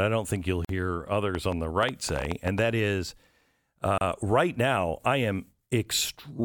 I don't think you'll hear others on the right say, and that is, uh, right now, I am